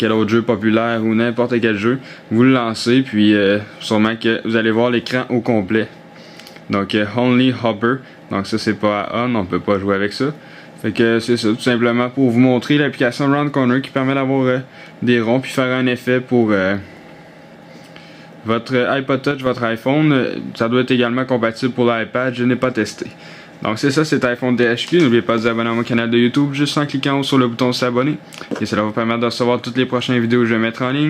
quel autre jeu populaire ou n'importe quel jeu, vous le lancez puis euh, sûrement que vous allez voir l'écran au complet. Donc euh, Only Hopper, donc ça c'est pas à on, on peut pas jouer avec ça c'est ça, tout simplement pour vous montrer l'application Round Corner qui permet d'avoir euh, des ronds puis faire un effet pour euh, votre iPod Touch, votre iPhone. Ça doit être également compatible pour l'iPad, je n'ai pas testé. Donc c'est ça, c'est iPhone DHQ. N'oubliez pas de vous abonner à mon canal de YouTube juste en cliquant sur le bouton s'abonner. Et cela vous permettra de recevoir toutes les prochaines vidéos que je vais mettre en ligne.